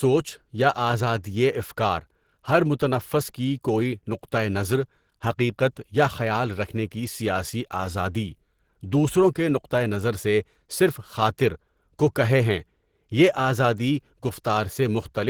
سوچ یا آزادیِٔ افکار ہر متنفس کی کوئی نقطۂ نظر، حقیقت یا خیال رکھنے کی سیاسی آزادی، دوسروں کے نقطۂ نظر سے صرف خاطر، کو کہے ہیں یہ آزادی گفتار سے مختلف